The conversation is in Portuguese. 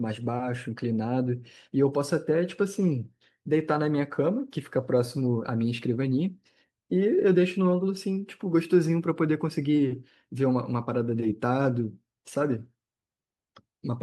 mais baixo, inclinado, e eu posso até, tipo assim, deitar na minha cama, que fica próximo à minha escrivaninha, e eu deixo no ângulo, assim, tipo, gostosinho para poder conseguir ver uma, uma parada deitado, sabe? Uma